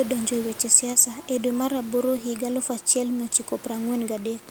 donjo e weche siasa, e dwe mar aboro higa 1943,